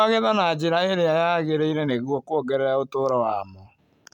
magetha na njĩra ĩria yagĩrĩire nĩguo kuongerera ũtũro wamo.